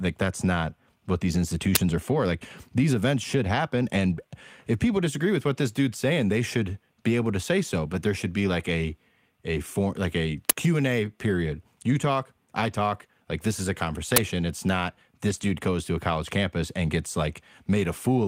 like that's not what these institutions are for. Like these events should happen, and if people disagree with what this dude's saying, they should be able to say so. But there should be like a a form like a Q and A period. You talk, I talk. Like this is a conversation. It's not this dude goes to a college campus and gets like made a fool